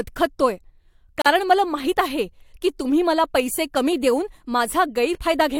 खदखदतोय, कारण मला माहित आहे की तुम्ही मला पैसे कमी देऊन माझा गैरफायदा